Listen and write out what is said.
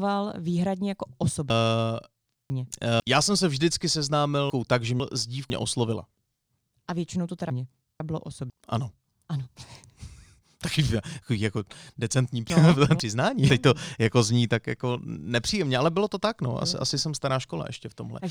výhradně jako osobně. Uh, já jsem se vždycky seznámil s dívkou tak, že mě oslovila. A většinou to teda bylo osobně. Ano. Ano taky jako decentní přiznání. No, Teď no. to jako zní tak jako nepříjemně, ale bylo to tak, no. Asi, no. asi jsem stará škola ještě v tomhle. Takže